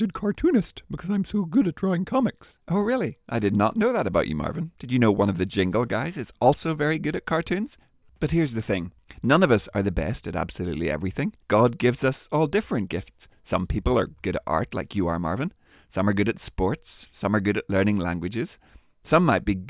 cartoonist because I'm so good at drawing comics. Oh, really? I did not know that about you, Marvin. Did you know one of the Jingle guys is also very good at cartoons? But here's the thing none of us are the best at absolutely everything. God gives us all different gifts. Some people are good at art, like you are, Marvin. Some are good at sports. Some are good at learning languages. Some might be